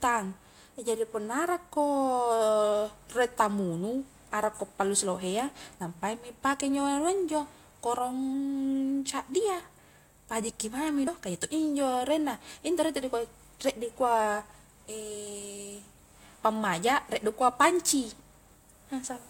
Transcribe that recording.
utang jadi punna arakko, riek tamu nu arakko pallu siloheang, nampai mi ni pake injo anua injo, korong caddia, pahajikki mami do, ka iya tokji injo arenna, intu re intu dikua, riek dikua pamaja riek dikua panci.